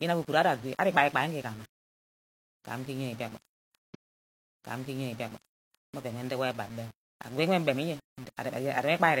yene aguru ari ago ari igbai-gbai nne gama gam ke eyoi mbiakpan mme oven nduwor egbem-gbem ago wor mgbem iye areme gbai-ere-rem